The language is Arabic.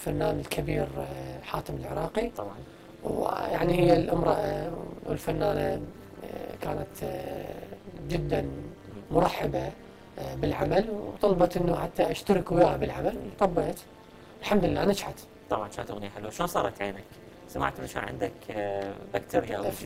الفنان الكبير آه، حاتم العراقي طبعا ويعني هي الامراه والفنانه كانت جدا مرحبه بالعمل وطلبت انه حتى اشترك وياها بالعمل طبيت الحمد لله نجحت طبعا كانت اغنيه حلوه شلون صارت عينك سمعت انه كان عندك آه، بكتيريا او